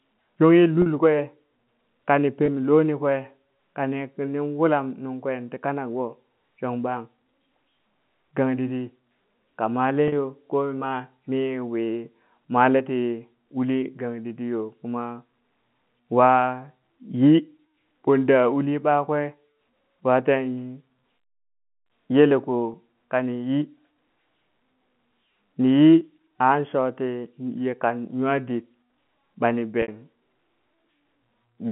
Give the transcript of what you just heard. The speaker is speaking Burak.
Shong ye lul kwee kani pem loni kwee kanin wulam nung kween ti kanak ɓo shong ɓang gangdidi ka maale yoo ko ma mii mii wii maale ti wuli gangdidiyo kuma waa yi ɓon daa ulii ɓakwee waa tee yelekoo kani yi ni yi aa shoti ye kan nywaadid bani ben